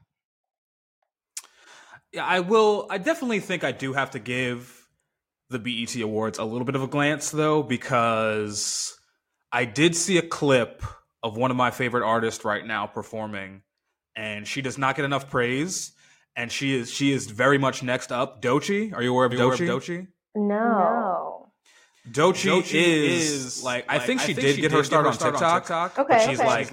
Yeah, I will. I definitely think I do have to give the BET Awards a little bit of a glance, though, because I did see a clip of one of my favorite artists right now performing, and she does not get enough praise. And she is she is very much next up. Doechii, are you aware of Doechii? No. Doechii is like I think she did get her start on TikTok. Okay. she's like,